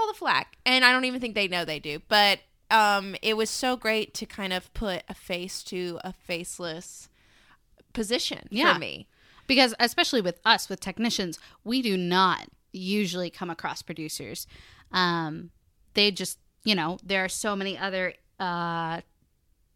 all the flack, and I don't even think they know they do. But um, it was so great to kind of put a face to a faceless position yeah. for me because especially with us with technicians we do not usually come across producers um, they just you know there are so many other uh,